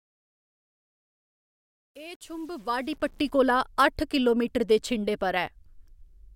एह्‌‌ छुंभ वाडिपट्टी कोला अट्ठ किलोमीटर दे छिंडे पर ऐ।